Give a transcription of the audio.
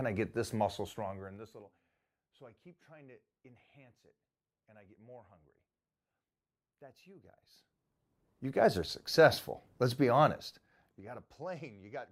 I get this muscle stronger and this little? So I keep trying to enhance it and I get more hungry. That's you guys. You guys are successful. Let's be honest. You got a plane, you got